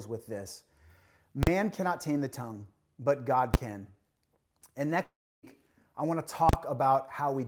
with this Man cannot tame the tongue, but God can. And next week, I want to talk about how we